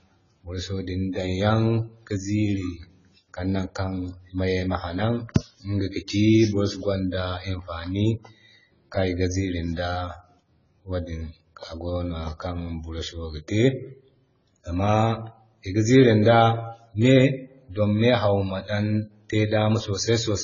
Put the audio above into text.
burosho din dayan ki ziri kal nankan meyay ma hanan. Iga ka ci burosh gwanda imfani kan iga zirinda wadin agoyo no kan burosho gi te. Zama iga zirin da me don me hau mate dama sosai sosai,